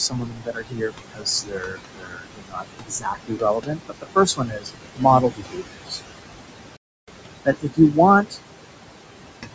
some of them that are here because they're, they're, they're not exactly relevant. But the first one is model behaviors. That if you want